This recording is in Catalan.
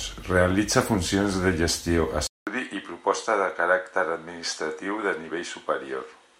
realitza funcions de gestió, estudi i proposta de caràcter administratiu de nivell superior.